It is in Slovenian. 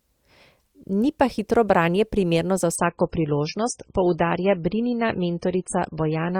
Ni pa hitro branje primerno za vsako priložnost, poudarja Brinina mentorica Bojana